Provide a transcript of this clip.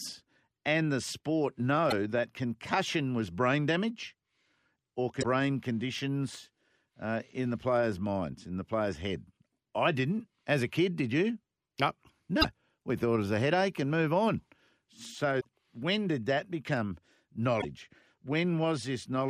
and the sport know that concussion was brain damage or brain conditions uh, in the players' minds, in the players' head. I didn't. As a kid, did you? No. No. We thought it was a headache and move on. So when did that become knowledge? When was this knowledge